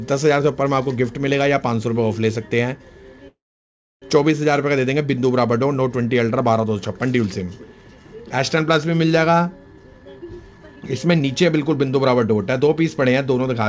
दस हज़ार से ऊपर में आपको गिफ्ट मिलेगा या पाँच सौ रुपये ऑफ ले सकते हैं चौबीस हज़ार रुपये का दे देंगे बिंदु बराबर डो नोट ट्वेंटी अल्ट्रा बारह दो सौ छप्पन dual SIM S ten plus भी मिल जाएगा इसमें नीचे बिल्कुल बिंदु बराबर डोट है दो पीस पड़े हैं दोनों दिखा